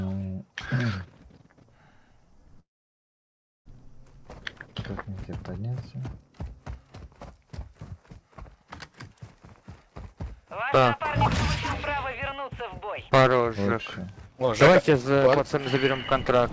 мне где подняться? Ваш да. напарник получил право вернуться в бой. Порожек. О, Давайте за, вот. пацаны заберем контракт.